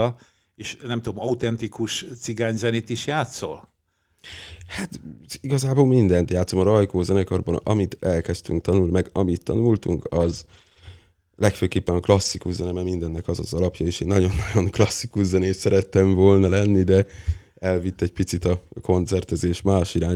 és nem tudom, autentikus cigányzenét is játszol? Hát igazából mindent játszom a Rajkó zenekarban, amit elkezdtünk tanulni, meg amit tanultunk, az legfőképpen a klasszikus zene, mert mindennek az az alapja, és én nagyon-nagyon klasszikus zenét szerettem volna lenni, de elvitt egy picit a koncertezés más irányba,